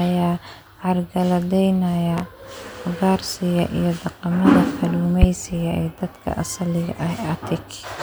ayaa carqaladeynaya ugaarsiga iyo dhaqamada kalluumeysiga ee dadka asaliga ah ee Arctic.